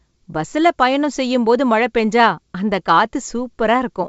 பஸ்ஸில் பயணம் செய்யும் போது மழை பெஞ்சா அந்த காத்து சூப்பரா இருக்கும்